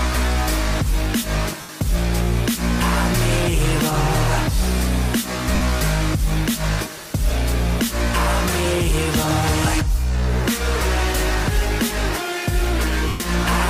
I'm evil. I'm evil. I'm